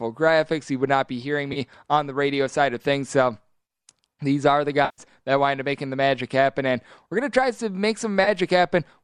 graphics. You would not be hearing me on the radio side of things. So, these are the guys that wind up making the magic happen. And we're going to try to make some magic happen